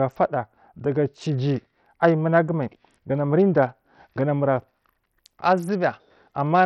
ga fada daga ciyi ciciyi ayi munagu mai ga namur udiyya ga na mur azuwo biya ammana